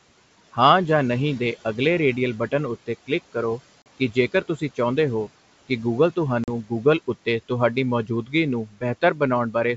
ਹਾਂ ਜਾਂ ਨਹੀਂ ਦੇ ਅਗਲੇ ਰੇਡੀਅਲ ਬਟਨ ਉੱਤੇ ਕਲਿੱਕ ਕਰੋ ਕਿ ਜੇਕਰ ਤੁਸੀਂ ਚਾਹੁੰਦੇ ਹੋ ਕਿ ਗੂਗਲ ਤੁਹਾਨੂੰ ਗੂਗਲ ਉੱਤੇ ਤੁਹਾਡੀ ਮੌਜੂਦਗੀ ਨੂੰ ਬਿਹਤਰ ਬਣਾਉਣਾ ਬਾਰੇ